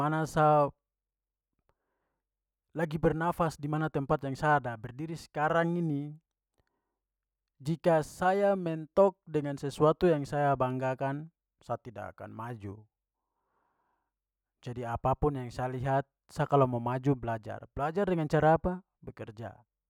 dimana, sa lagi bernafas dimana tempat yang saya ada berdiri sekarang ini, jika saya mentok dengan sesuatu yang saya banggakan, sa tidak akan maju. Jadi apapun yang sa lihat, sa kalau mau maju, belajar. Belajar dengan cara apa? Bekerja.